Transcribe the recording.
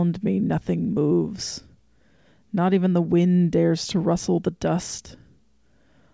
me, nothing moves. Not even the wind dares to rustle the dust.